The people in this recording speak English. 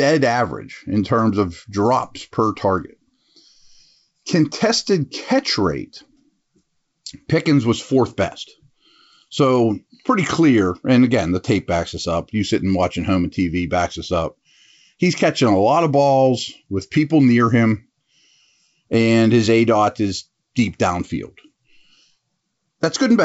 dead average in terms of drops per target. Contested catch rate, Pickens was fourth best. So pretty clear. And again, the tape backs us up. You sitting watching home and TV backs us up. He's catching a lot of balls with people near him, and his A dot is deep downfield. That's good and